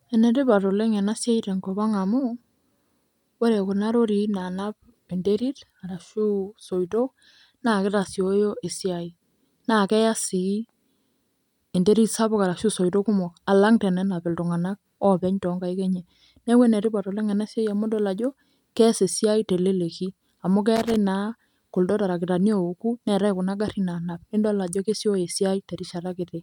ene tipat oleng ena siai tenkop ang amu ore kuna rorii naanap enterit arashu isoitok, naa kitasiooyo, naa keya sii enterit sapuk, arashu isoitok kumok, alang tenenap iltunganak, oopeny too nkaik enye, neeku ene tipat ena siai amu idol ajo keesa teleleki, amu keeta e naa kuldo tarakitani oouku, neetae kuna garin naanap. nidol ajo kesioyo esiai terishata kiti.